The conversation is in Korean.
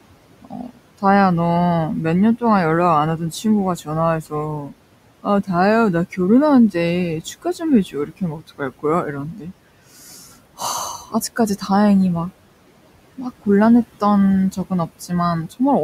어, 다야, 너 몇 년 동안 연락 안 하던 친구가 전화해서, 아, 다야, 나 결혼하는데 축하 좀 해줘. 이렇게 하면 어떡할 거야? 이러는데, 하, 아직까지 다행히 막, 막 곤란했던 적은 없지만, 정말